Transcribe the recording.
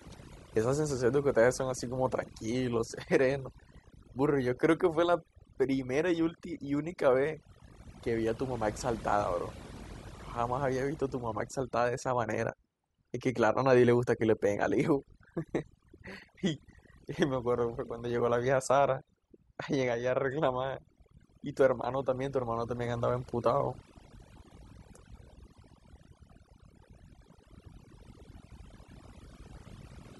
esa sensación de que ustedes son así como tranquilos, serenos. Burro, yo creo que fue la primera y, ulti- y única vez que vi a tu mamá exaltada, bro. Yo jamás había visto a tu mamá exaltada de esa manera. Es que, claro, a nadie le gusta que le peguen al hijo. Y, y me acuerdo que fue cuando llegó la vieja Sara a llegar allá a reclamar. Y tu hermano también, tu hermano también andaba emputado.